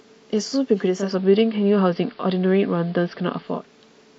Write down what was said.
it has also been criticised for building new housing ordinary Rwandans cannot afford